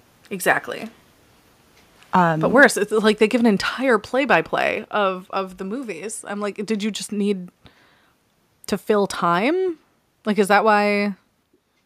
exactly. Um, but worse, it's like they give an entire play-by-play of of the movies. I'm like, did you just need to fill time? Like, is that why?